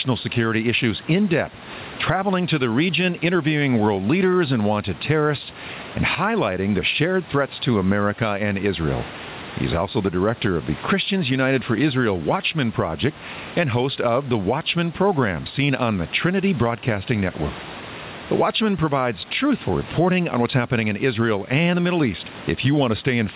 security issues in depth, traveling to the region, interviewing world leaders and wanted terrorists, and highlighting the shared threats to America and Israel. He's also the director of the Christians United for Israel Watchman Project and host of the Watchman program, seen on the Trinity Broadcasting Network. The Watchman provides truthful reporting on what's happening in Israel and the Middle East. If you want to stay